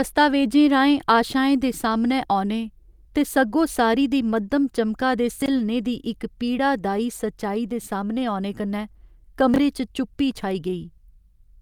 दस्तावेजें राहें आशाएं दे सामनै औने ते सग्गोसारी दी मद्धम चमका दे स्हिलने दी इक पीड़ादाई सचाई दे सामनै औने कन्नै कमरे च चुप्पी छाई गेई।